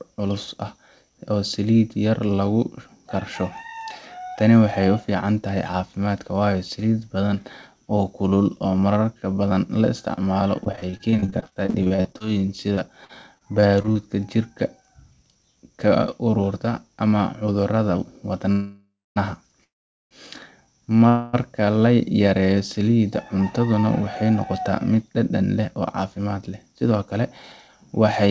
culus ah oo saliit yar lagudarsho taani waxay uficantahay cafimad wayoo salit badan oo kulul oo mararka badan laisticmalo waxay keni karta diwatoyin sidha marubka jirka kaarurta ama cudurada wad naha , marka layareyo salita cuntadana waxay nogota mid dadan leh oo cafimad leh, sidhokale waxay